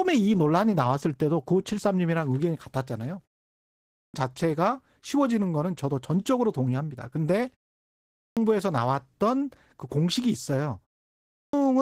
이 논란이 나왔을 때도 9573님이랑 의견이 같았잖아요. 자체가 쉬워지는 거는 저도 전적으로 동의합니다. 근데 정부에서 나왔던 그 공식이 있어요. 수능은